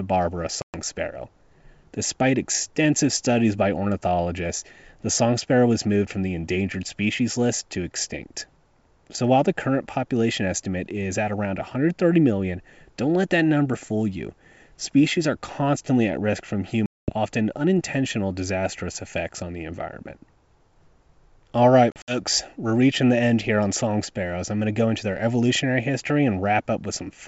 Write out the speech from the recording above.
Barbara song sparrow. Despite extensive studies by ornithologists, the song sparrow was moved from the endangered species list to extinct. So while the current population estimate is at around 130 million, don't let that number fool you. Species are constantly at risk from humans, often unintentional disastrous effects on the environment. All right, folks, we're reaching the end here on song sparrows. I'm going to go into their evolutionary history and wrap up with some